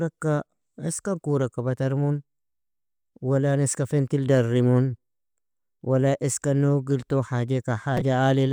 Kuraka eska kuraka batarmun, wala an eska fintil darrimun, wala iska nugilton, hajeka haja